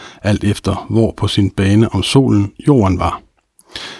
alt efter hvor på sin bane om solen jorden var.